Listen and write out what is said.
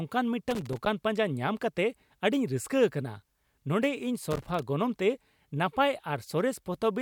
ᱱᱚᱝᱠᱟᱱ ᱢᱤᱫᱴᱟᱝ ᱫᱚᱠᱟᱱ ᱯᱟᱸᱡᱟ ᱧᱟᱢ ᱠᱟᱛᱮ ᱟᱹᱰᱤᱧ ᱨᱟᱹᱥᱠᱟᱹ ᱟᱠᱟᱱᱟ ᱾ ᱱᱚᱰᱮ ᱤᱧ ᱥᱚᱨᱯᱷᱟ ᱜᱚᱱᱚᱝᱛᱮ ᱱᱟᱯᱟᱭ ᱟᱨ ᱥᱚᱨᱮᱥ ᱯᱚᱛᱚᱵ